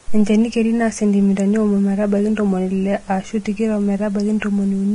Enchani keri naa sentimitai onom metabaiki ntomoni ile aashun tikitam metabaiki ntomoni uni